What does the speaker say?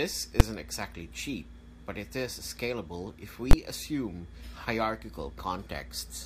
This isn't exactly cheap, but it is scalable if we assume hierarchical contexts.